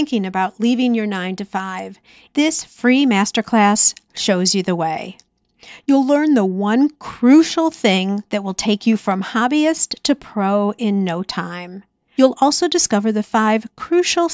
thinking about leaving your 9 to 5, this free masterclass shows you the way. You'll learn the one crucial thing that will take you from hobbyist to pro in no time. You'll also discover the five crucial